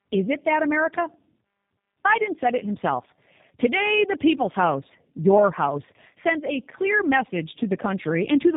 Is it that, America? Biden said it himself. Today, the People's House, your house, sends a clear message to the country and to the